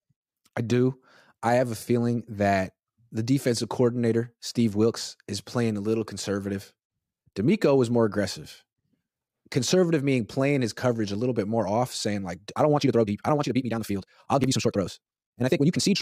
I do. I have a feeling that the defensive coordinator, Steve Wilks, is playing a little conservative. DeMeco was more aggressive conservative meaning playing his coverage a little bit more off, saying like, I don't want you to throw deep. I don't want you to beat me down the field. I'll give you some short throws. And I think when you concede short